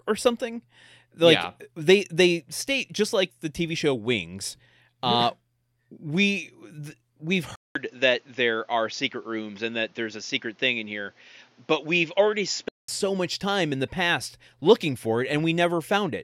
or something like yeah. they they state just like the tv show wings uh, we th- we've heard that there are secret rooms and that there's a secret thing in here, but we've already spent so much time in the past looking for it and we never found it.